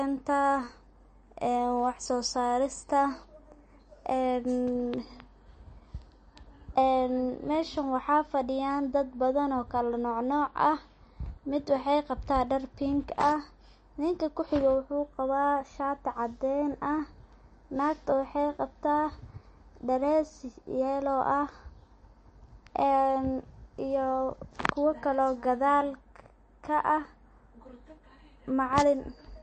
shaqeynta, wax sosarista en meshan waxa fadiyan dad kalanocnoc ah mid waxay qabta dar pink ah, ninkan kuxigo wuxu qaba shati cadin ah, nagta waxay qabta dress yellow ah, iyo kuwa kale oo gadhal ka ah macalin.